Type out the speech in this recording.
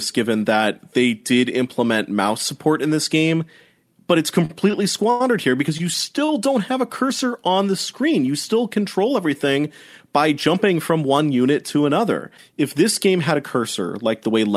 given that they did implement mouse support in this game, but it's completely squandered here because you still don't have a cursor on the screen. You still control everything by jumping from one unit to another. If this game had a cursor like the way